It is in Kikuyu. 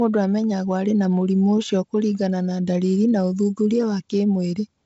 Mũndũ amenyagwo arĩ na mũrimũ ũcio kũringana na ndariri na ũthuthuria wa kĩmwĩrĩ.